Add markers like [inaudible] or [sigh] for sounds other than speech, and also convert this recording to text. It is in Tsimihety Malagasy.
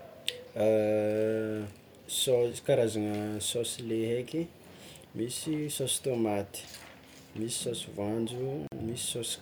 [hesitation] Sao- karazana saosy le heky: misy saosy tômaty, misy saosy voanjo, misy saosy